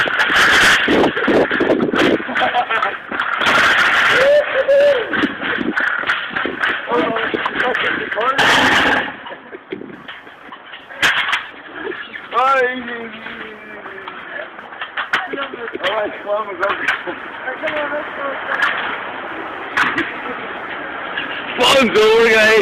Bye! Давай, славу guys!